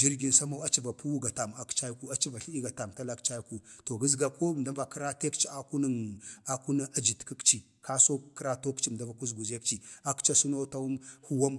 jirgin samau aci va puwu gətam? talla akci aiku, to gazgu ko əmda va kəratəkci a kunən ajətkəkci kaso kratou əmda va kuzguzək ci, akci asənotawum huwam,